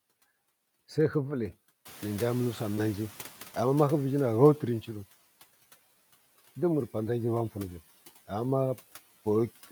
sai hǝvǝli nja mǝl wsa mǝlanji ama ma khǝ vǝzhina gha wturǝnchi ru dum rǝpwa ndza nji wa mfwunǝvi ama